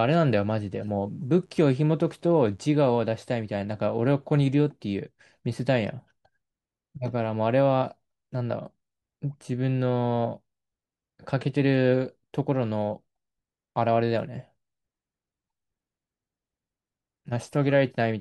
らあれなんだよ、マジで。もう、仏教を紐解くと自我を出したいみたいな、なんか俺はここにいるよっていう、見せたいやん。だからもうあれは、なんだろう、自分の欠けてるところの現れだよね。成し遂げられてないみ